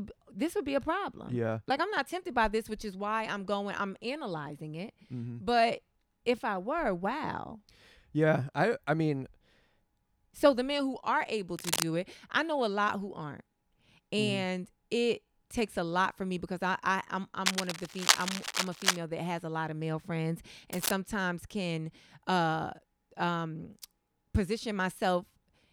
would this would be a problem. Yeah. Like I'm not tempted by this, which is why I'm going. I'm analyzing it. Mm-hmm. But if I were, wow. Yeah. I I mean. So the men who are able to do it, I know a lot who aren't, mm-hmm. and mm-hmm. it takes a lot for me because I, I I'm I'm one of the fem- I'm I'm a female that has a lot of male friends and sometimes can uh um position myself